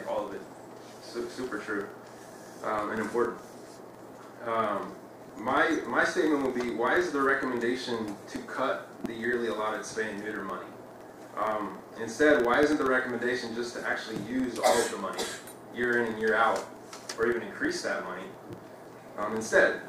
like all of it, Su super true um, and important. Um, my my statement would be: Why is the recommendation to cut the yearly allotted spay and neuter money? Um, instead, why isn't the recommendation just to actually use all of the money, year in and year out, or even increase that money? Um, instead,